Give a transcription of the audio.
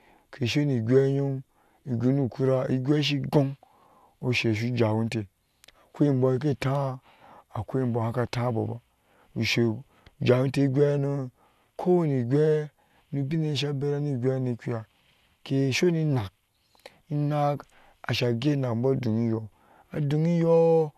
gweytom ukura igwee shigon oshe su ja jawinte, igwe hano ko wani gwe no binneye sha bera ni gwehano pwya, kesoni inak inak asha genak bɔdone yo adon eyo